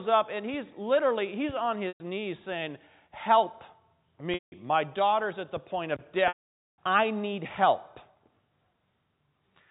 up and he's literally, he's on his knees saying, Help me. My daughter's at the point of death. I need help.